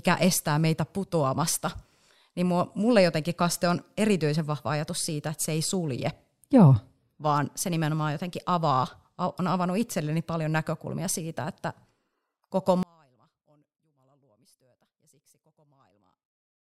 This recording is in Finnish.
mikä estää meitä putoamasta – niin mulle jotenkin kaste on erityisen vahva ajatus siitä, että se ei sulje, Joo. vaan se nimenomaan jotenkin avaa, on avannut itselleni paljon näkökulmia siitä, että koko maailma on Jumalan luomistyötä ja siksi koko maailma